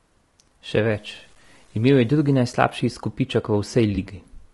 Še več, imel je drugi najslabši izkupiček v vsej ligi.